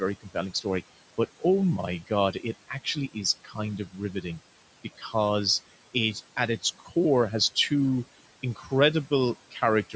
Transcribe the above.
very compelling story but oh my god it actually is kind of riveting because it at its core has two incredible characters